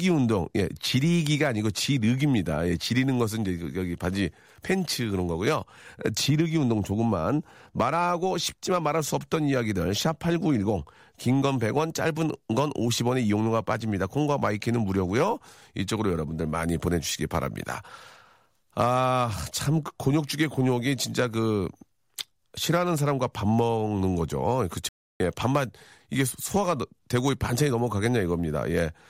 운동, 예, 지리기가 아니고 지르기입니다. 예, 지리는 것은 이제 그, 여기 바지, 팬츠 그런 거고요. 지르기 운동 조금만. 말하고 싶지만 말할 수 없던 이야기들, 샵8910, 긴 건 100원, 짧은 건 50원의 이용료가 빠집니다. 콩과 마이키는 무료고요. 이쪽으로 여러분들 많이 보내주시기 바랍니다. 아, 참, 그, 곤욕 중에 곤욕이 진짜 그, 싫어하는 사람과 밥 먹는 거죠. 그렇죠? 예, 밥맛 이게 소화가 되고 반찬이 넘어가겠냐 이겁니다. 예.